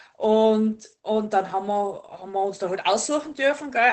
Und, und dann haben wir, haben wir uns da halt aussuchen dürfen, gell?